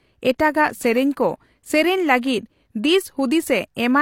ᱮᱴᱟᱜᱟᱜ ᱥᱮᱨᱮᱧᱠᱚ ᱥᱮᱨᱮᱧ ᱞᱟᱹᱜᱤᱫ ᱫᱤᱥᱦᱩᱫᱤᱥ ᱮ ᱮᱢᱟᱭ